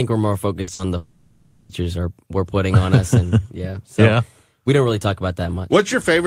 we're more focused on the teachers are were putting on us, and yeah, so yeah. we don't really talk about that much. What's your favorite